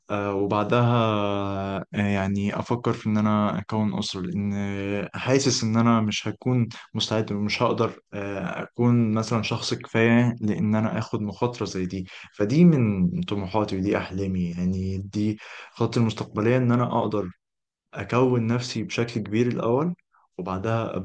آه، وبعدها آه، يعني افكر في ان انا اكون اسره لان حاسس ان انا مش هكون مستعد ومش هقدر آه، اكون مثلا شخص كفايه لان انا اخد مخاطره زي دي فدي من طموحاتي ودي احلامي يعني دي خطتي المستقبليه ان انا اقدر أكون نفسي بشكل كبير الأول وبعدها